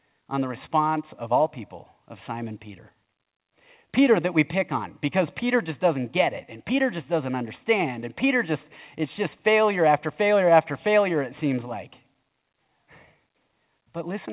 on the response of all people of Simon Peter. Peter that we pick on because Peter just doesn't get it and Peter just doesn't understand and Peter just, it's just failure after failure after failure, it seems like. But listen